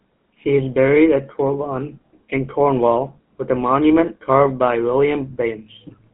He is buried at Crowan in Cornwall with a monument carved by William Behnes.